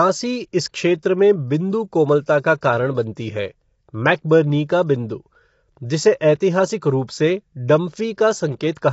खाँसी इस क्षेत्र में बिंदु कोमलता का कारण बनती है, मैकबर्नी का बिंदु, जिसे ऐतिहासिक रूप से डंफ़ी का संकेत कहा